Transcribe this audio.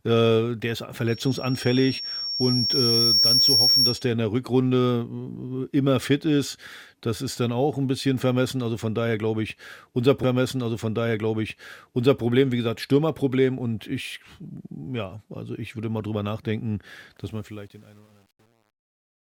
äh, der ist verletzungsanfällig und äh, dann zu hoffen, dass der in der Rückrunde äh, immer fit ist, das ist dann auch ein bisschen vermessen. Also von daher glaube ich, unser Problem, wie gesagt, Stürmerproblem. Und ich, ja, also ich würde mal drüber nachdenken, dass man vielleicht den einen oder anderen Stürmer holt. Äh,